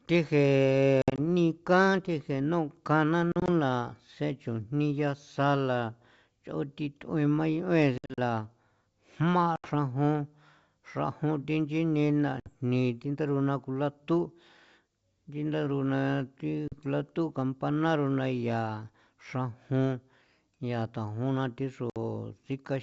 The jee nii kan the je nu' kan nanu' na tsje chujni yasala nch'on thi th'ue mayun' senla jma xrajon xrajon thi inchi nena ni thin ndaro naa ku lathu nchenaro naa thi lathu campana rona yaa xrajon yaa thajon na thi xru